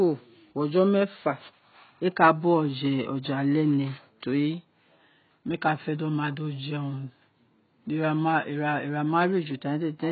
ughọjọ meefa ēē ka ba ọjẹ alẹ nẹ tori mēē kafe di oman di oje orun ira mare di aghan éé